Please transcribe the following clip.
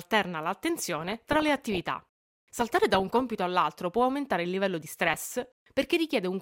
alterna l'attenzione tra le attività. Saltare da un compito all'altro può aumentare il livello di stress perché richiede un